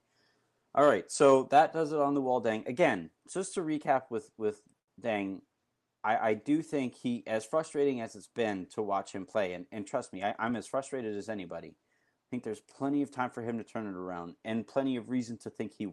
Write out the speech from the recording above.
All right, so that does it on the Luol Deng. Again, just to recap with with Deng, I, I do think he, as frustrating as it's been to watch him play, and, and trust me, I, I'm as frustrated as anybody I think there's plenty of time for him to turn it around and plenty of reason to think he